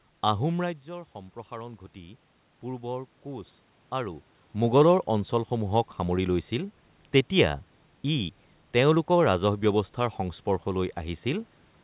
আহোম ৰাজ্যৰ সম্প্ৰসাৰণ ঘটি পূৰ্বৰ কোচ আৰু মোগলৰ অঞ্চলসমূহক সামৰি লৈছিল, তেতিয়া ই তেওঁলোকৰ ৰাজহ ব্যৱস্থাৰ সংস্পৰ্শলৈ আহিছিল